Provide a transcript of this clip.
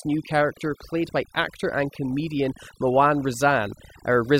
new character played by actor and comedian Mawaan Rizwan, or